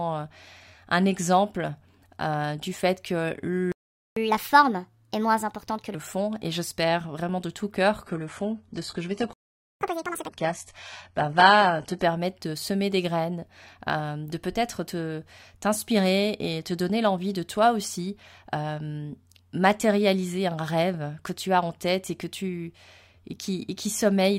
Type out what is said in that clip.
un exemple du fait que la forme moins importante que le fond et j'espère vraiment de tout cœur que le fond de ce que je vais te proposer pendant ce podcast bah, va te permettre de semer des graines, euh, de peut-être te t'inspirer et te donner l'envie de toi aussi euh, matérialiser un rêve que tu as en tête et que tu et qui, sommeille